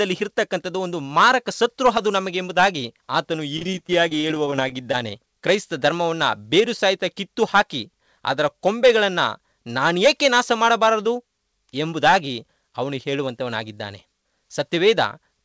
ಇರ್ತಕ್ಕಂಥದ್ದು ಒಂದು ಮಾರಕ ಶತ್ರು ಅದು ನಮಗೆ ಎಂಬುದಾಗಿ ಆತನು ಈ ರೀತಿಯಾಗಿ ಹೇಳುವವನಾಗಿದ್ದಾನೆ ಕ್ರೈಸ್ತ ಧರ್ಮವನ್ನು ಬೇರು ಸಹಿತ ಕಿತ್ತು ಹಾಕಿ ಅದರ ಕೊಂಬೆಗಳನ್ನು ನಾನು ಏಕೆ ನಾಶ ಮಾಡಬಾರದು ಎಂಬುದಾಗಿ ಅವನು ಹೇಳುವಂಥವನಾಗಿದ್ದಾನೆ ಸತ್ಯವೇದ